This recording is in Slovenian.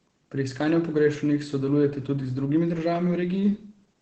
Pri iskanju pogrešanih sodelujete tudi z drugimi državami v regiji?